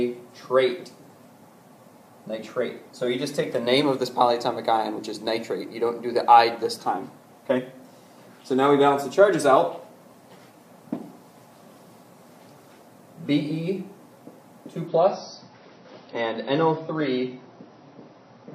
nitrate. Nitrate. So you just take the name of this polyatomic ion, which is nitrate. You don't do the I this time. Okay? So now we balance the charges out. Be 2 plus and NO3